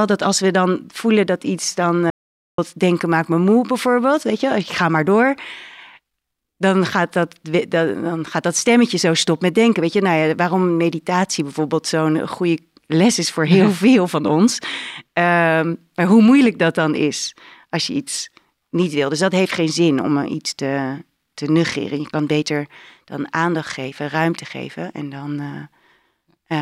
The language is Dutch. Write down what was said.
dat als we dan voelen dat iets dan eh, bijvoorbeeld denken maakt me moe, bijvoorbeeld. Weet je, ik ga maar door. Dan gaat, dat, dan gaat dat stemmetje zo stop met denken. Weet je, nou ja, waarom meditatie bijvoorbeeld zo'n goede les is voor heel veel van ons. Ehm, maar hoe moeilijk dat dan is als je iets niet wil. Dus dat heeft geen zin om iets te, te Je kan beter dan aandacht geven, ruimte geven en dan. Eh,